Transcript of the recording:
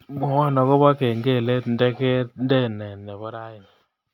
Mwowon agoba kengelet ndegendene nebo raini